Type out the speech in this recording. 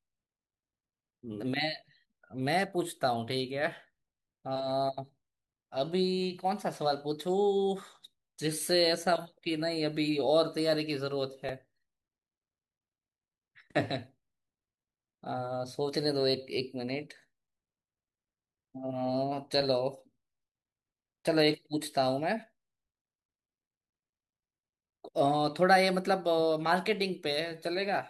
मैं मैं पूछता हूँ ठीक है अ, अभी कौन सा सवाल पूछूं जिससे ऐसा हो कि नहीं अभी और तैयारी की जरूरत है अ, सोचने दो एक एक मिनट अ, चलो चलो एक पूछता हूँ अ, थोड़ा ये मतलब मार्केटिंग पे चलेगा